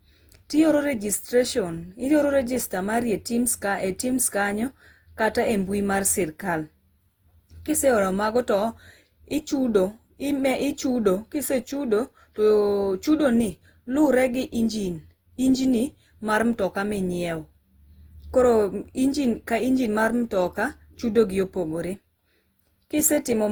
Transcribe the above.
to ioro registration, ioro register mari e tims kae e tims kanyo kata e mbui mar sirkal. Kiseoro mago to ichudo ,ichudo ,kisechudo to chudo ni luore gi engine, engine mar mtoka ma inyiew, koro engine ka engine mar mtoka chudo gi opogore. Kisetimo